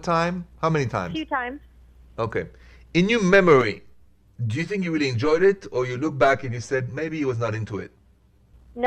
time? How many times? A few times. Okay, in your memory, do you think you really enjoyed it, or you look back and you said maybe he was not into it? No,